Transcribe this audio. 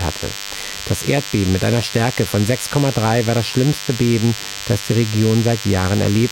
hatte. Das Erdbeben mit einer Stärke von 6,3 war das schlimmste Beben, das die Region seit Jahren erlebt